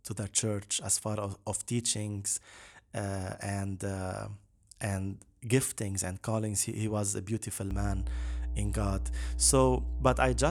to the church as far of, of teachings and and giftings and callings. He, he was a beautiful man in God. So, but I just